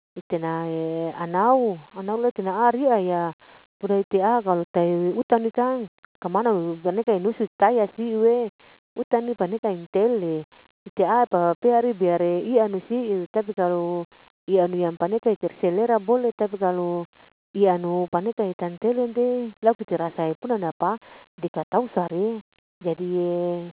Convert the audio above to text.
itena'e anau, anau lete ana riaya kuda hete au, au taha'e utanu kang pukamana anusu taya siu'e, utanu paneka intelle ite'a papeari, usiu tapi kalau ian paneka iterselera bole, tapi kalu ianu paneka tentele te, laku terasa puna napa, dikatausar'e.